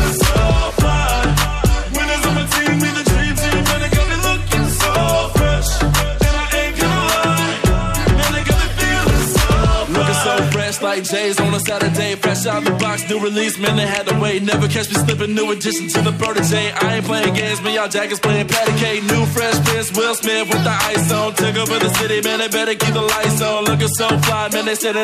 Looking so fresh like Jay's on a Saturday. Fresh out the box, new release, man, they had to wait. Never catch me slipping, new addition to the protege. I ain't playing games, man, y'all jackets playing patty cake. New fresh prince, Will Smith with the ice on. Took over the city, man, they better keep the lights on. Looking so fly, man, they sitting